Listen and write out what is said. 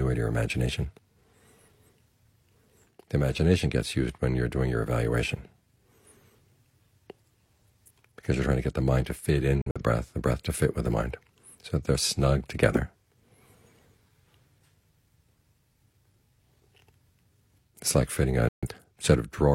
or imagination the imagination gets used when you're doing your evaluation. Because you're trying to get the mind to fit in breath, the breath to fit with the mind, so that they're snug together. It's like fitting a set of drawers